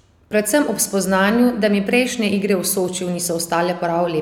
Predvsem ob spoznanju, da mi prejšnje igre v Sočiju niso ostale v prav